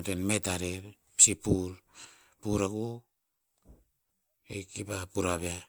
antoen met harer, pasi pur, pur akuk e kipa pur aviah,